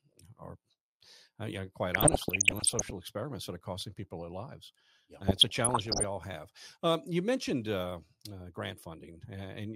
are uh, you know, quite honestly, doing social experiments that are costing people their lives. Yep. And it's a challenge that we all have. Um, you mentioned uh, uh, grant funding and,